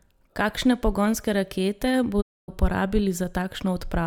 Kakšne pogonske rakete uporabili za takšno odpravo?